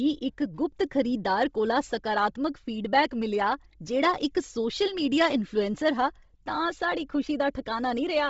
इक गुप्त खरीदार कोला सकारात्मक फीडबैक मिलेआ जेह्ड़ा इक सोशल मीडिया इंफ्लुएंसर हा तां साढ़ी खुशी दा ठकाना निं रेहा।